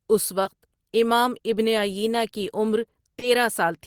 اس وقت امام ابن عیینہ کی عمرتیرہ سال